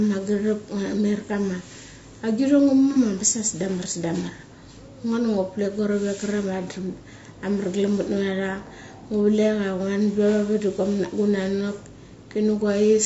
kama gerep, ngoa mer kama aguang iron nga mo ma angabas i sdamar, sdamar. Ngo du ngu vlek guna ruravek krare ma tha daram aram galan ut nava ra ra. Ngu vlek ia ngnan ve vavat da gunanak kini guais,